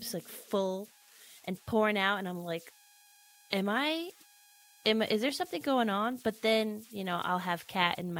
like full and pouring out. And I'm like, am I, am, is there something going on? But then, you know, I'll have Kat in